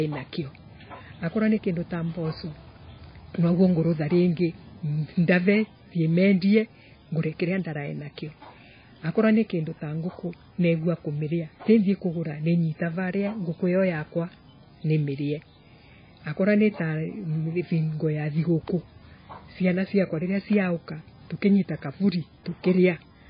nakio akorwo mi kindu ta mboco nwaguo ngurutha ringi ndave nthie mendie ngure kirio ndarai nakio. Akonwo ni kindu ta nguku negua kumiria. ninyita varia nguku iyo yakwa nimirie. Akorwa nita Nivingo ya thiguku ciana ciakwa riria ciauka tukinyita kavuli tukiriria